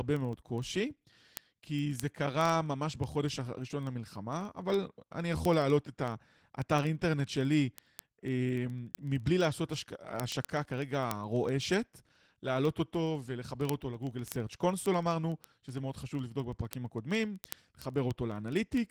הרבה מאוד קושי, כי זה קרה ממש בחודש הראשון למלחמה, אבל אני יכול להעלות את האתר אינטרנט שלי אה, מבלי לעשות השק... השקה כרגע רועשת. להעלות אותו ולחבר אותו לגוגל search console אמרנו, שזה מאוד חשוב לבדוק בפרקים הקודמים, לחבר אותו לאנליטיקס,